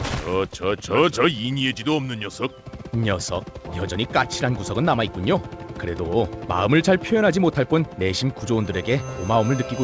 저저 저저 인이해지도 없는 녀석 녀석, 여전히 까칠한 구석은 남아있군요. 그래도 마음을 잘 표현하지 못할 뿐 내심 구조원들에게 고마움을 느끼고